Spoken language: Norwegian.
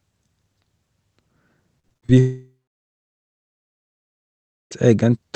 - Vi agent